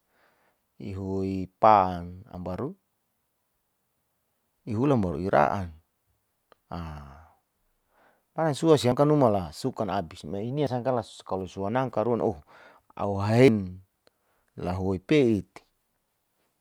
ihuwoi pang am baru ihulan baru ira'an, bara suan siang kala numa sukan abis me ina sankala sua nangka ruan oh a'u haen lahuwe peit